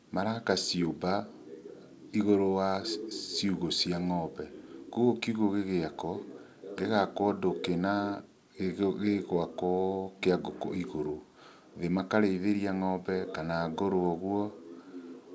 maraka ciũmba, igũrũ wa ciugũ cia ngombe. Kuoguo kiugũ gĩgĩakwo, gĩkakũo ũndũ kĩna, gĩgwakũo kĩa ngũkũ igũrũ. Thĩ makarĩithĩria ngombe kana ngũrũwe ũguo,